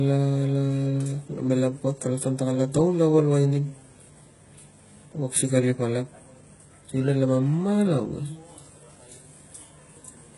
alak, alak namela buat, kala asuang ta kala taun lava luai nig wuak si kalip alak sikei nala mamal aungos.